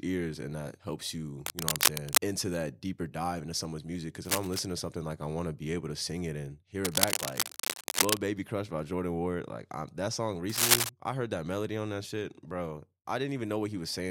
ears and that helps you you know what i'm saying into that deeper dive into someone's music because if i'm listening to something like i want to be able to sing it and hear it back like Little Baby Crush by Jordan Ward. Like I, that song recently, I heard that melody on that shit, bro. I didn't even know what he was saying